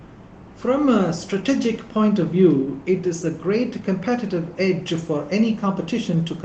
from a strategic point of view it's a great competitive edge for any competition to